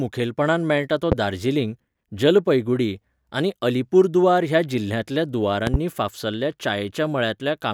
मुखेलपणान मेळटा तो दार्जिलिंग, जलपैगुडी आनी अलीपुरदुआर ह्या जिल्ह्यांतल्या दुआरांनी फाफसल्ल्या च्यायेच्या मळ्यांतल्या